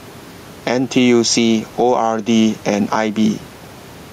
N T U C O R D and I B